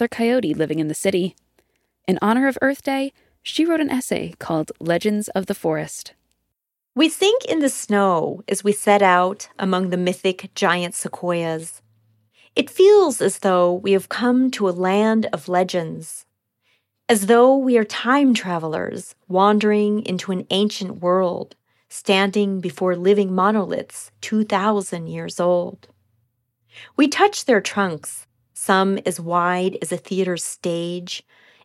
coyote living in the city. In honor of Earth Day, she wrote an essay called Legends of the Forest. We sink in the snow as we set out among the mythic giant sequoias. It feels as though we have come to a land of legends, as though we are time travelers wandering into an ancient world, standing before living monoliths 2,000 years old. We touch their trunks, some as wide as a theater stage,